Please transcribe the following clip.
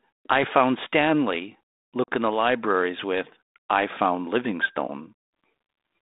"I Found Stanley" look in the libraries with "I Found Livingstone"?